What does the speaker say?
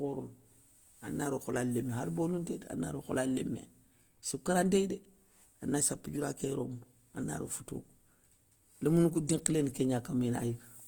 khorono ana ro hola lémé khar bolou ntéy dé, ana ro hola lémé, soukara ntéy dé, ana sappe dioura ké yorombo, ana ro fouto kou. Lémounou kou dinkhiléna ké gna kama ina yiga,